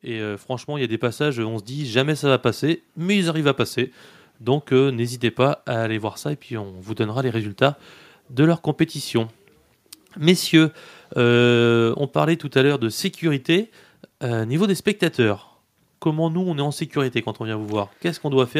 Et euh, franchement, il y a des passages, on se dit jamais ça va passer, mais ils arrivent à passer. Donc n'hésitez pas à aller voir ça et puis on vous donnera les résultats de leur compétition. Messieurs, on parlait tout à l'heure de sécurité. niveau des spectateurs, comment nous on est en sécurité quand on vient vous voir Qu'est-ce qu'on doit faire